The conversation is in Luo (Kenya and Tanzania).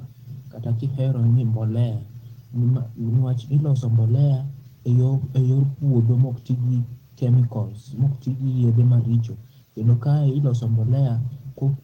kata kihero ni mbolea ni wach iloso mbolea e yor puodho ma ok ti gi chemicals ma ok ti gi yedhe ma richo kendo ka iloso mbolea ko